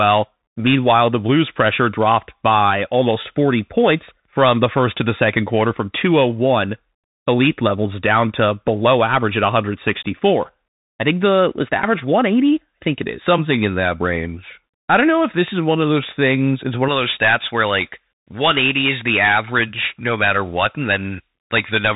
well. Meanwhile, the Blues pressure dropped by almost 40 points from the first to the second quarter from 201 elite levels down to below average at 164. I think the was the average 180? I think it is. Something in that range. I don't know if this is one of those things, it's one of those stats where like 180 is the average no matter what and then like the numbers